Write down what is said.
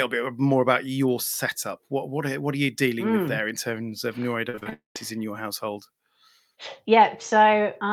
little bit more about your setup. What what are, what are you dealing mm. with there in terms of neurodivergencies in your household? Yep. So,